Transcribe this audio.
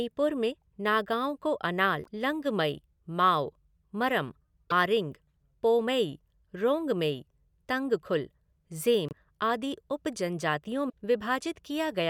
मणिपुर में नगाओं को अनाल, लंगमई, माओ, मरम, मारिंग, पौमेई, रोंगमेई, तंगखुल, ज़ेम आदि उप जनजातियों विभाजित किया गया